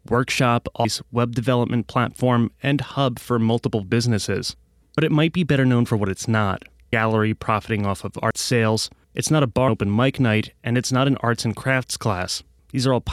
workshop, office space, web development platform, and hub for multiple businesses. But it might be better known for what it's not. gallery profiting off of artist sales, it's not a bar open mic night, and it's not an arts and crafts class. These are all